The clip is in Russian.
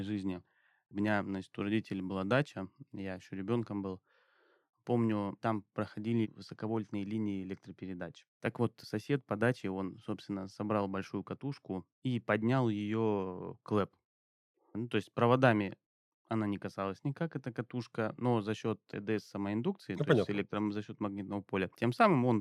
жизни. У меня, значит, у родителей была дача, я еще ребенком был, помню, там проходили высоковольтные линии электропередач. Так вот, сосед по даче, он, собственно, собрал большую катушку и поднял ее клэп. Ну, то есть проводами она не касалась никак, эта катушка, но за счет ЭДС самоиндукции, ну, то понятно. есть электром, за счет магнитного поля. Тем самым он